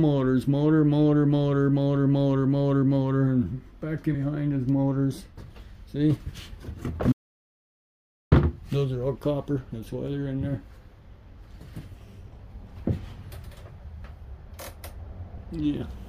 motors. Motor, motor, motor, motor, motor, motor, motor. And back in behind is motors. See? Those are all copper. That's why they're in there. Yeah.